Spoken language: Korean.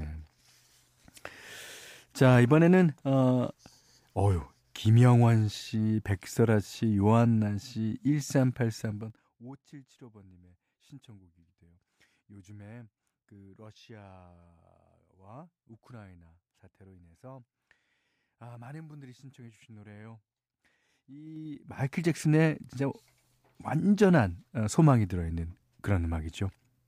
예. 자, 이번에는, 어, 어유 김영원 씨, 백설아 씨, 요한나 씨, 1383번, 5775번님의 신청곡이기도 해요. 요즘에 그 러시아와 우크라이나 사태로 인해서 아, 많은 분들이 신청해 주신 노래예요. 이 마이클 잭슨의 진짜 완전한 어, 소망이 들어있는 그런 음악이죠.